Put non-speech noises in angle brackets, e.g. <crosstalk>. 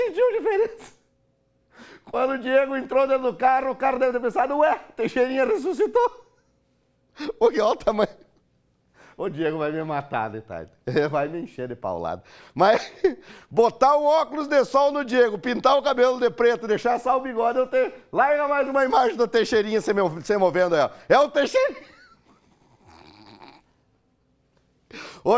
sentiu diferença. Quando o Diego entrou dentro do carro, o cara deve ter pensado, ué, Teixeirinha ressuscitou. Porque olha o tamanho. O Diego vai me matar detalhe. <laughs> É, vai me encher de paulado. Mas <laughs> botar um óculos de sol no Diego, pintar o cabelo de preto, deixar só o bigode, eu tenho. Larga mais uma imagem do Teixeirinha se, se movendo aí. É o Teixeirinha. <laughs> Ô,